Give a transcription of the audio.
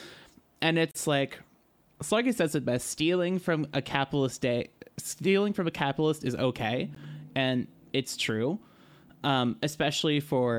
And it's like, Sluggy says it best stealing from a capitalist day, stealing from a capitalist is okay. And it's true, um, especially for